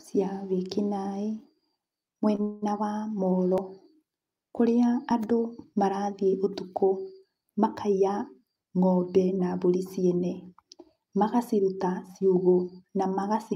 cia wĩkinaĩ mwena wa Molo, kũrĩa andũ marathiĩ ũtukũ makaiya ng'ombe na mbũri ciene. Magaciruta ciugũ na magacihũra,